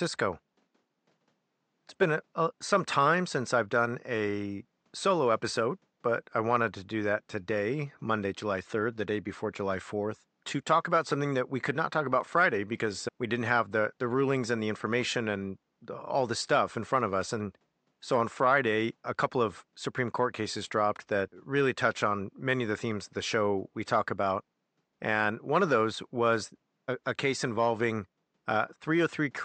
Francisco. It's been a, a, some time since I've done a solo episode, but I wanted to do that today, Monday, July 3rd, the day before July 4th, to talk about something that we could not talk about Friday because we didn't have the, the rulings and the information and all the stuff in front of us. And so on Friday, a couple of Supreme Court cases dropped that really touch on many of the themes of the show we talk about and one of those was a, a case involving uh, 303